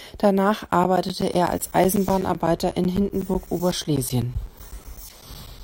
Danach arbeitete er als Eisenbahnarbeiter in Hindenburg Oberschlesien.